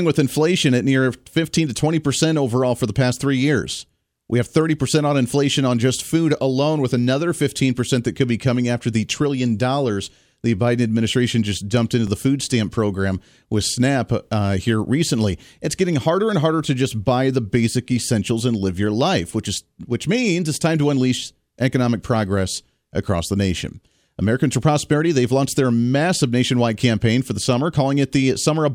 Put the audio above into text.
with inflation at near 15 to 20 percent overall for the past three years. We have 30 percent on inflation on just food alone, with another 15 percent that could be coming after the trillion dollars the Biden administration just dumped into the food stamp program with SNAP uh, here recently. It's getting harder and harder to just buy the basic essentials and live your life, which is which means it's time to unleash economic progress across the nation. Americans for Prosperity, they've launched their massive nationwide campaign for the summer, calling it the Summer of